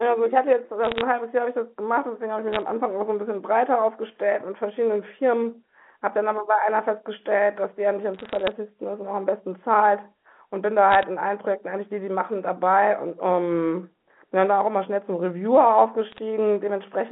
Also ich hatte jetzt das ein halbes Jahr habe ich das gemacht, deswegen habe ich mich am Anfang auch so ein bisschen breiter aufgestellt mit verschiedenen Firmen. Habe dann aber bei einer festgestellt, dass die eigentlich am zuverlässigsten ist und auch am besten zahlt. Und bin da halt in allen Projekten eigentlich die, die machen, dabei. Und ähm, bin dann da auch immer schnell zum Reviewer aufgestiegen. Dementsprechend